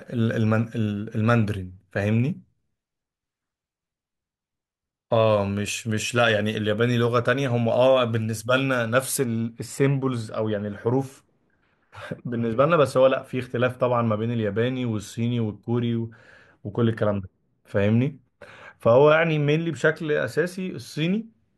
ال- المن- ال- الماندرين فاهمني؟ اه مش مش لا يعني الياباني لغة تانية هم اه بالنسبة لنا نفس السيمبلز او يعني الحروف بالنسبة لنا بس هو لا في اختلاف طبعا ما بين الياباني والصيني والكوري و- وكل الكلام ده فاهمني فهو يعني مينلي بشكل اساسي الصيني